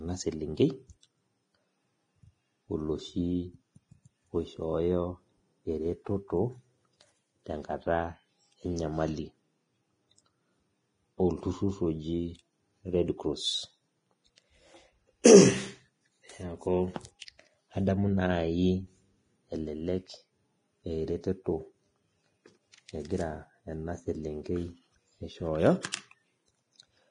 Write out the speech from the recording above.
ena selenkei, oloshi oishooyo ereteto, tenkata enyamali. Olturrur oji red cross. Neeku, adamu nai elelek ah ereteto egira ena selenkei aishooyo,